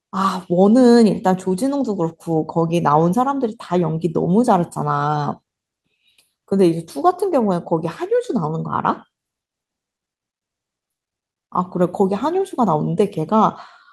아, 원은 일단 조진웅도 그렇고 거기 나온 사람들이 다 연기 너무 잘했잖아. 근데 이제 투 같은 경우에 거기 한효주 나오는 거 알아? 아, 그래. 거기 한효주가 나오는데 걔가